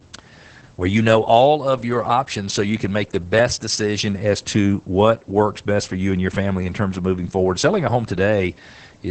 where you know all of your options so you can make the best decision as to what works best for you and your family in terms of moving forward. Selling a home today